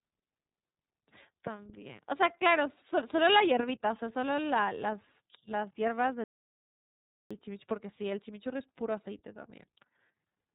También. O sea, claro, sol- solo la hierbita, o sea, solo la, las, las hierbas del el chimichurri, porque sí, el chimichurri es puro aceite también.